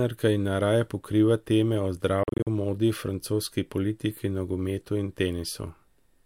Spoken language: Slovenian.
in najraje pokriva teme o zdravju, modi, francoski politiki, nogometu in tenisu.